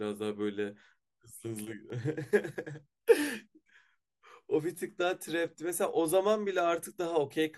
biraz daha böyle hızlı hızlı. O bir tık daha trapti. Mesela o zaman bile artık daha okey